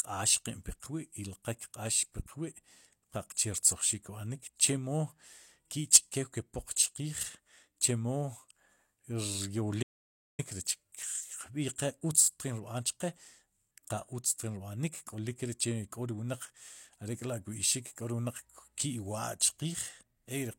kq'aax qin puq wi'i li qal kq'aax pik wi'qaqchee rtzojxik kb'anik chemo ki'ch'key ke poq chqiij, chemo ryolik kb'anik, rech qb'iij qe utz tjin kb'an chqe, qa utz tjin kb'anik, k'olik re che k'lik ri wnaq are'k'la' kb'ixik k'o re wnaq ki'waa chqiij ek'ri